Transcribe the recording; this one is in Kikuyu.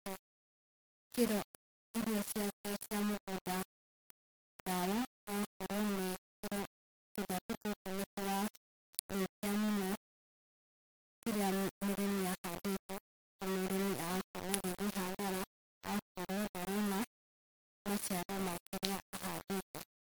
irio ciake cia mũgũnda ndawa, ĩgakorwo nĩ tũtambi tũtũ nĩtũrathũkia mũno kĩrĩa mũrĩmi ahandĩte na mũrĩmi agakorwo agĩthiĩ hathara, agakorwo ndarona maciaro ma kĩrĩa ahandĩte.